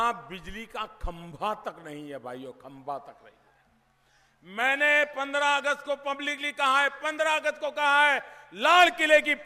बिजली का खंभा तक नहीं है भाइयों खंभा तक नहीं मैंने 15 अगस्त को पब्लिकली कहा है 15 अगस्त को कहा है लाल किले की